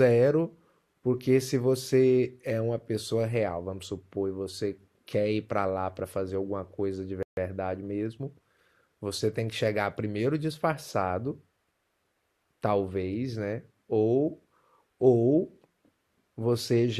zero, porque se você é uma pessoa real, vamos supor, e você quer ir para lá para fazer alguma coisa de verdade mesmo, você tem que chegar primeiro disfarçado, talvez, né? Ou ou você